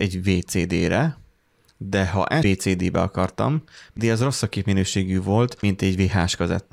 egy VCD-re, de ha SVCD-be akartam, az rosszabb képminőségű volt, mint egy VHS kazetta.